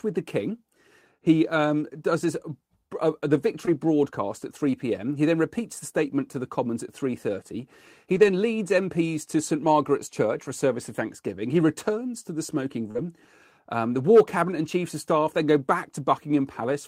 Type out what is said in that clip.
with the king. He um, does his uh, the victory broadcast at 3 p.m. He then repeats the statement to the Commons at 3:30. He then leads MPs to St Margaret's Church for a service of thanksgiving. He returns to the smoking room. Um, the War Cabinet and Chiefs of Staff then go back to Buckingham Palace